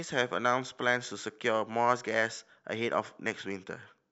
have announced plans to secure more's gas ahead of next winter